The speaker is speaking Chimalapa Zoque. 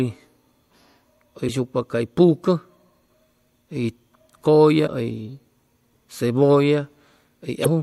hʉy pʉjayshucpa cay pucʉ, hʉy cʉlla, hʉy cebolla, hʉy aju